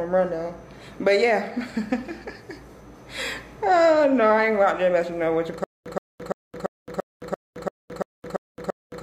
to run though. But yeah. oh no, I ain't going out there messing with no what you call.